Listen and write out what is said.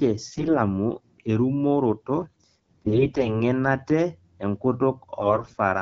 silamu erumoroto peeiteng'en ate enkutuk orfaransa